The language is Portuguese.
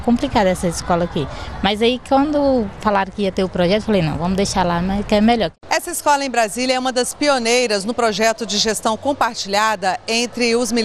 complicada essa escola aqui. Mas aí quando falaram que ia ter o projeto, eu falei, não, vamos deixar lá, mas que é melhor. Essa escola em Brasília é uma das pioneiras no projeto de gestão compartilhada entre os